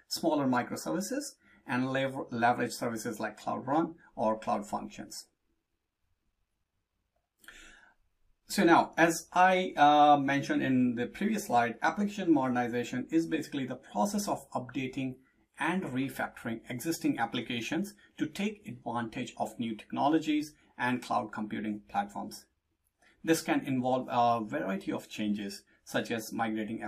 smaller microservices and leverage services like Cloud Run or Cloud Functions. So now, as I uh, mentioned in the previous slide, application modernization is basically the process of updating and refactoring existing applications to take advantage of new technologies and cloud computing platforms. This can involve a variety of changes, such as migrating